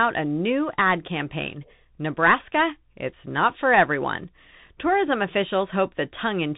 out a new ad campaign Nebraska, it's not for everyone. Tourism officials hope the tongue in